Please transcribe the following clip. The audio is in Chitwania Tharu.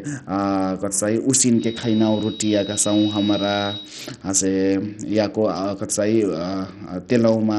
अ कथसाइ उसिनके खैनावा रोटिय कहसाहु हमरा हसे याको अ कथसाइ तेलवमा